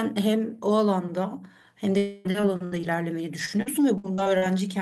hem o alanda hem kendi alanında ilerlemeyi düşünüyorsun ve bunu daha öğrenciyken